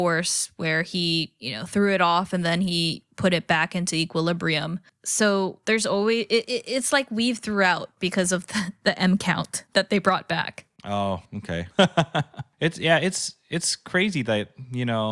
Force, where he you know threw it off and then he put it back into equilibrium. So there's always it, it, it's like weave throughout because of the, the M count that they brought back. Oh, okay. It's yeah, it's it's crazy that you know